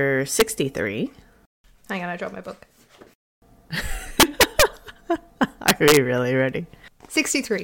63. Hang on, I dropped my book. are we really ready? 63.